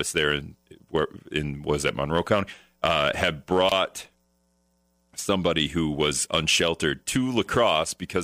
there in where in was that Monroe County uh, had brought somebody who was unsheltered to La Crosse because